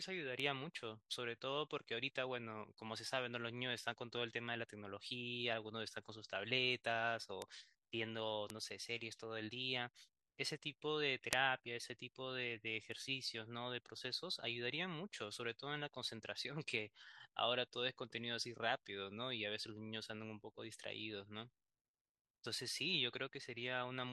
eso ayudaría mucho, sobre todo porque ahorita, bueno, como se sabe, ¿no? Los niños están con todo el tema de la tecnología, algunos están con sus tabletas o viendo, no sé, series todo el día ese tipo de terapia, ese tipo de, de ejercicios, ¿no? De procesos ayudarían mucho, sobre todo en la concentración, que ahora todo es contenido así rápido, ¿no? Y a veces los niños andan un poco distraídos, ¿no? Entonces sí, yo creo que sería una